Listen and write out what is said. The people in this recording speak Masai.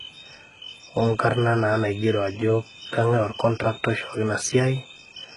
onkarrna naa naigero ajo kang'ae ol contractor oishooki ina siai